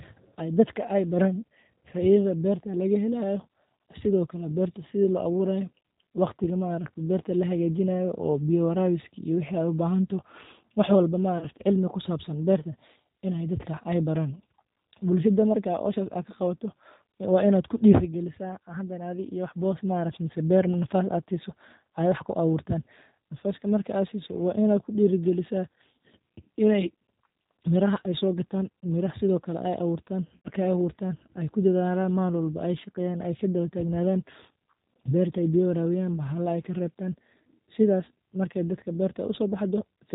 oo dadka ee baran faidadha beerta laga helayo, sithokale berta sithi lo aburayo waqtiga ma aragte berta la hagajinayo, oo biya warawiski iyo wixi ee u bahantoho, wax walbo ma aragte cilmi ku sabsan beerta in ee dadka baran, bulshaada marka aad howshas ka qawato waa in aad ku dira galisa, hada bos ama wax ee beer ku aburtan in aad siso oo wax ee ku aburtan, nafaska marka aad si so kadiib waa in aad ku dira galisa, in ee miiraha so gatan, sithokale ee aburtan, ee ku dadhalan malin walbo ee shaqeyan, ee ka dawa tagnadhan, beerta ee biya warabiyan, bahala ee ka rebtan, sithas marki ee dadka berta uso baxdo,